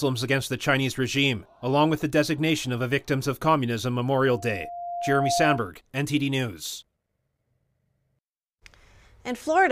Muslims against the Chinese regime, along with the designation of a Victims of Communism Memorial Day. Jeremy Sandberg, NTD News. And Florida